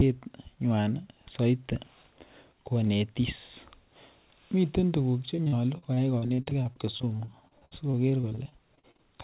kimnatenywa soiti konetis miten tuguk Che nyolu koyai konetik ab kesumu asi koger kole ka